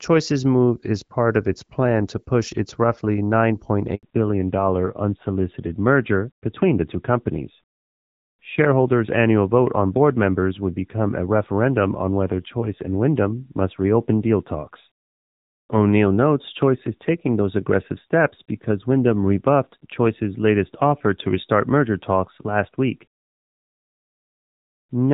Choice's move is part of its plan to push its roughly $9.8 billion unsolicited merger between the two companies. Shareholders' annual vote on board members would become a referendum on whether Choice and Wyndham must reopen deal talks. O'Neill notes Choice is taking those aggressive steps because Wyndham rebuffed Choice's latest offer to restart merger talks last week,